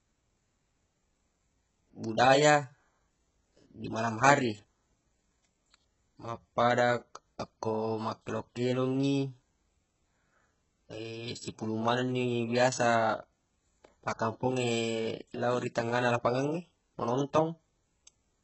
budaya di malam hari mappada akko makkelong-kelongngi sipulung manenni biasa pakkampongnge lao ri tengngana lapangangnge manontong